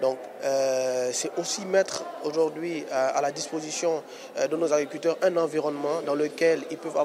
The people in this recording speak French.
Donc euh, c'est aussi mettre aujourd'hui euh, à la disposition euh, de nos agriculteurs un environnement dans lequel ils peuvent